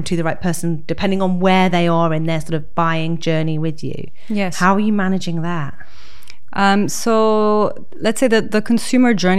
to the right person, depending on where they are in their sort of buying journey with you. Yes. How are you managing that? Um, so let's say that the consumer journey